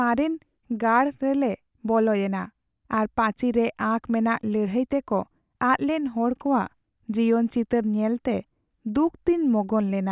ᱢᱟᱨᱮᱱ ᱜᱟᱲ ᱨᱮᱞᱮ ᱵᱚᱞᱚᱭᱮᱱᱟ ᱟᱨ ᱯᱟᱹᱪᱤᱨ ᱨᱮ ᱟᱸᱠ ᱢᱮᱱᱟᱜ ᱞᱟᱹᱲᱦᱟᱹᱭ ᱛᱮᱠᱚ ᱟᱫ ᱞᱮᱱ ᱦᱚᱲ ᱠᱚᱣᱟᱜ ᱡᱤᱭᱚᱱ ᱪᱤᱛᱟᱹᱨ ᱧᱮᱞᱛᱮ ᱫᱩᱠ ᱛᱮᱧ ᱢᱚᱜᱚᱱ ᱞᱮᱱᱟ